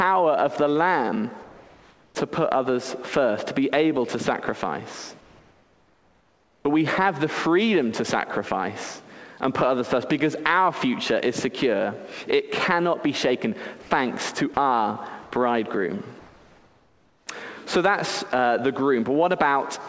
power of the Lamb to put others first, to be able to sacrifice. But we have the freedom to sacrifice and put others first because our future is secure. It cannot be shaken thanks to our bridegroom. So that's uh, the groom. But what about